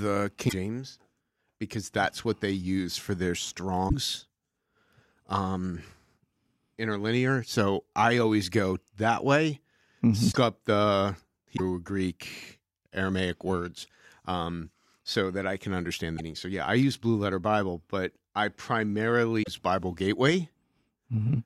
the King James because that's what they use for their Strong's um, interlinear. So I always go that way mm-hmm. so, up the Hebrew, Greek, Aramaic words. Um, so that I can understand meaning. So yeah, I use Blue Letter Bible, but I primarily Bible Gateway mm-hmm.